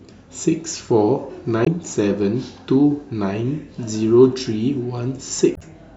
six four nine seven two nine Zero three one six